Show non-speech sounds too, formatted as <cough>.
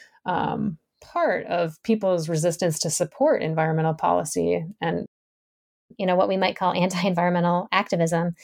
um, part of people's resistance to support environmental policy and you know what we might call <laughs> anti-environmental activism